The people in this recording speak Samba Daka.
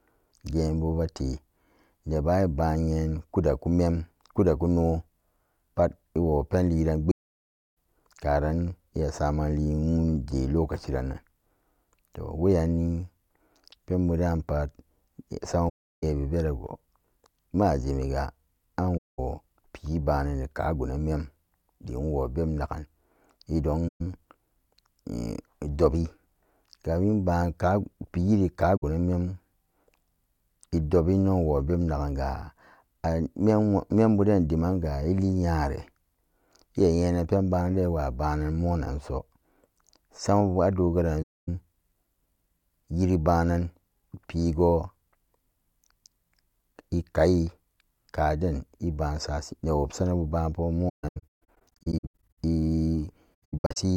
gebu bate neban ibanyen kuda kamin kada kunu pat iwopen leran karan iya saman leyambe ge locaci rananan weyanni penbu dani samabu yawinyenan go majimiga wope banen kago demlalo bebnakgan idon in dobi imgwaka pe gunyan idobi innon inwo beb nagun amembu deen demanga diniyare ixa nyenanan pen bananan iwabananso sama bu ado garan yire banan pego i kai kaden iban sa shiran newab sanabu iba ibasi